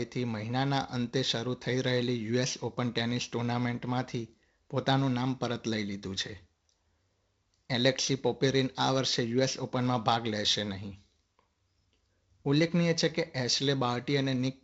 ભયથી મહિનાના અંતે શરૂ થઈ રહેલી યુએસ ઓપન ટેનિસ ટુર્નામેન્ટમાંથી પોતાનું નામ પરત લઈ લીધું છે એલેક્સી પોપેરિન આ વર્ષે યુએસ ઓપનમાં ભાગ લેશે નહીં ઉલ્લેખનીય છે કે એશલે બાર્ટી અને નિક